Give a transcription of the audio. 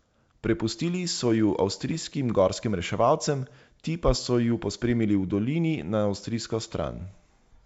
Prepustili so ju avstrijskim gorskim reševalcem, ti pa so ju pospremili v dolini na avstrijsko stran.